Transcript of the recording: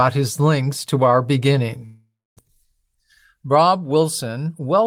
his links to our beginnings. Rob Wilson,